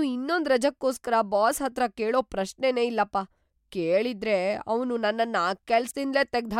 ಇನ್ನೊಂದ್ ರಜಕ್ಕೋಸ್ಕರ ಬಾಸ್ ಹತ್ರ ಕೇಳೋ ಪ್ರಶ್ನೆನೇ ಇಲ್ಲಪ್ಪ. ಕೇಳಿದ್ರೆ ಅವ್ನು ನನ್ನನ್ನ ಕೆಲ್ಸದಿಂದ್ಲೇ ತೆಗ್ದ್